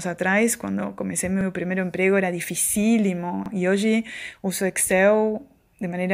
atrás, quando comecei meu primeiro emprego, era dificílimo. E hoje uso Excel de maneira